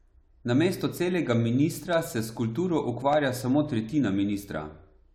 Namesto celega ministra se s kulturo ukvarja samo tretjina ministra.